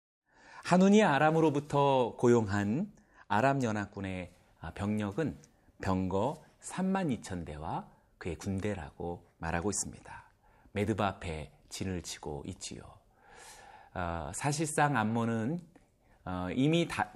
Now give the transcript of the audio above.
한운이 아람으로부터 고용한 아람 연합군의 병력은 병거 3만 2천 대와 그의 군대라고 말하고 있습니다. 메드바 앞에 진을 치고 있지요. 어, 사실상 암몬은 어, 이미 다,